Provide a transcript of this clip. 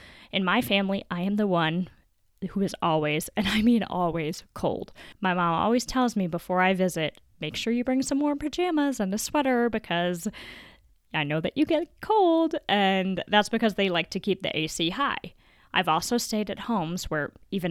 In my family, I am the one who is always, and I mean always, cold. My mom always tells me before I visit make sure you bring some warm pajamas and a sweater because I know that you get cold, and that's because they like to keep the AC high. I've also stayed at homes where even